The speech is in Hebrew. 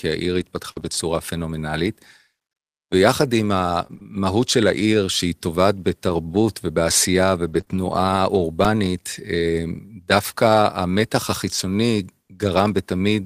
כי העיר התפתחה בצורה פנומנלית. ויחד עם המהות של העיר, שהיא טובעת בתרבות ובעשייה ובתנועה אורבנית, דווקא המתח החיצוני גרם ותמיד